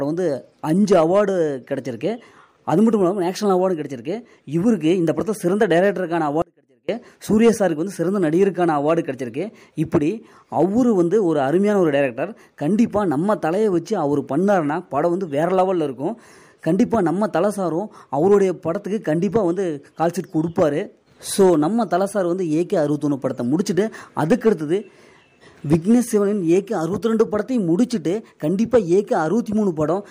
படம் வந்து அஞ்சு அவார்டு கிடச்சிருக்கு அது மட்டும் இல்லாமல் நேஷனல் அவார்டு கிடச்சிருக்கு இவருக்கு இந்த படத்தில் சிறந்த டைரக்டருக்கான அவார்டு சூர்யா சாருக்கு வந்து சிறந்த நடிகருக்கான அவார்டு கிடச்சிருக்கு இப்படி அவரு வந்து ஒரு அருமையான ஒரு டைரக்டர் கண்டிப்பாக நம்ம தலையை வச்சு அவர் பண்ணார்னா படம் வந்து வேறு லெவலில் இருக்கும் கண்டிப்பாக நம்ம தலை சாரும் அவருடைய படத்துக்கு கண்டிப்பாக வந்து கால்ஷீட் கொடுப்பாரு ஸோ நம்ம தலை சார் வந்து ஏகே அறுபத்தொன்று படத்தை முடிச்சுட்டு அதுக்கடுத்தது விக்னேஷ் சிவனின் ஏகே அறுபத்தி ரெண்டு படத்தையும் முடிச்சுட்டு கண்டிப்பாக ஏகே அறுபத்தி மூணு படம்